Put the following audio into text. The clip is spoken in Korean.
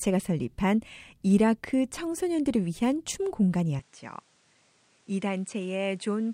설립한 이라크 청소년들을 위한 춤 공간이었죠. 이 단체의 존